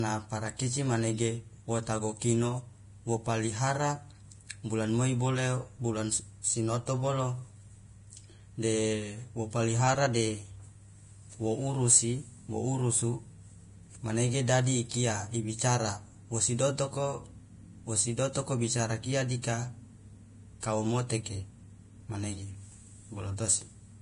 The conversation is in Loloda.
parakici manege wo tagokino wo palihara bulan moi bolo bulan sinoto bolo de wo palihara de wo urusi wo urusu manege dadi ikia ibicara wosi dotoko wosi dotoko bicara kia kao moteke manege bolotosi.